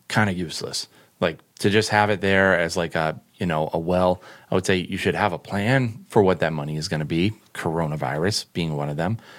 kind of useless. Like to just have it there as like a you know a well. I would say you should have a plan for what that money is going to be. Coronavirus being one of them.